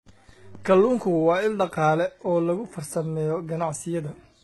Kalluunku waa il dhaqaale oo lagu farsameeyo ganacsiyada.